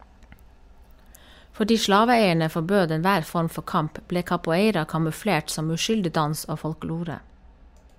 Fordi slaveeierne forbød enhver form for kamp, ble capoeira kamuflert som uskyldig dans og folklore.